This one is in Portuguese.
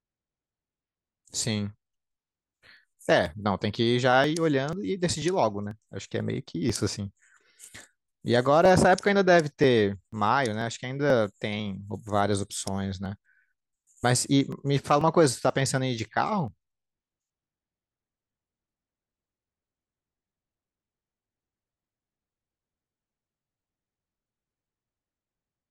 Sim. É, não, tem que ir já ir olhando e decidir logo, né? Acho que é meio que isso, assim. E agora, essa época ainda deve ter maio, né? Acho que ainda tem o- várias opções, né? Mas e, me fala uma coisa, tu tá pensando em ir de carro?